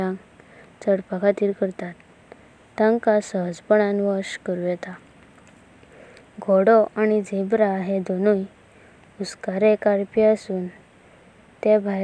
चडपाखातीर करता आनी तंका सहजपणां वांसा करून येता। घोडो आनी झेब्रा हे दोनुय उस्कारे काडपी असून ते भयार